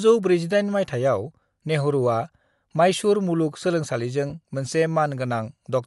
"1948 माइथायाव, नेहरूआ माइसूर मुलुग सोलोंसालिजों मोनसे मान गोनां